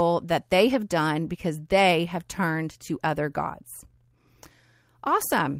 that they have done, because they have turned to other gods. Awesome.